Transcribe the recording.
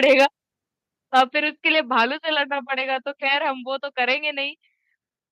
पड़ेगा और फिर उसके लिए भालू से लड़ना पड़ेगा तो खैर हम वो तो करेंगे नहीं